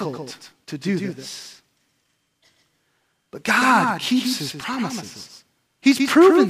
difficult to do this. But God keeps his promises. He's proven